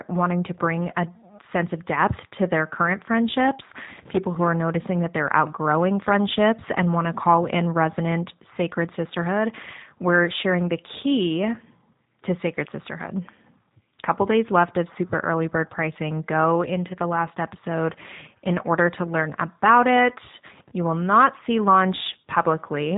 wanting to bring a sense of depth to their current friendships, people who are noticing that they're outgrowing friendships and want to call in resonant sacred sisterhood. We're sharing the key to sacred sisterhood couple days left of super early bird pricing. Go into the last episode in order to learn about it. You will not see launch publicly,